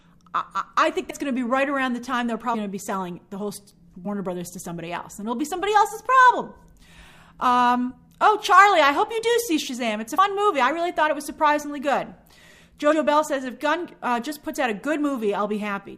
I, I think that's going to be right around the time they're probably going to be selling the whole Warner Brothers to somebody else, and it'll be somebody else's problem. Um, oh, Charlie, I hope you do see Shazam. It's a fun movie. I really thought it was surprisingly good. Jojo Bell says, if Gunn uh, just puts out a good movie, I'll be happy.